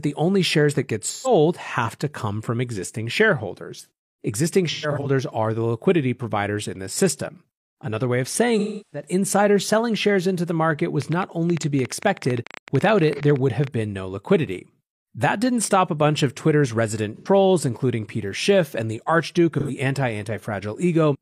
the only shares that get sold have to come from existing shareholders. Existing shareholders are the liquidity providers in this system. Another way of saying insiders selling shares into the market was not only to be expected, without it, there would have been no liquidity. That didn't stop a bunch of Twitter's resident trolls, including Peter Schiff and the archduke of the anti anti fragile ego,